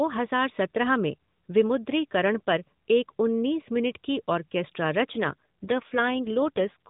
हज़ार सत्रह में विमुद्रीकरण पर एक उन्नीस मिनट की आर्केस्ट्रा रचना द फ़्लाइंग लोटस